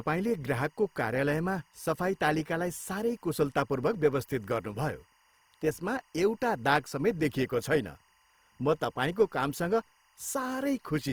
तपाईँले ग्राहकको कार्यालयमा सफाई तालिकालाई साह्रै कुशलतापूर्वक व्यवस्थित गर्नुभयो। त्यसमा एउटा दाग समेत देखिएको छैन। म तपाईँको कामसँग साह्रै खुसी